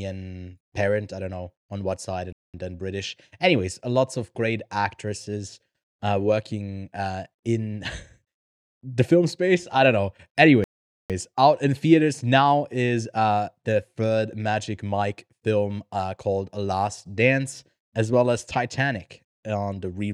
parent. I don't know on what side, and then British. Anyways, uh, lots of great actresses uh, working uh, in. the film space i don't know anyways out in theaters now is uh the third magic mike film uh called a last dance as well as Titanic on the re